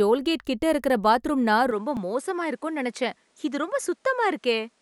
Tollgate கிட்ட இருக்கற பாத்ரூமுன்னா ரொம்ப மோசமா இருக்கும்னு நெனச்சேன். இது ரொம்ப சுத்தமா இருக்கே!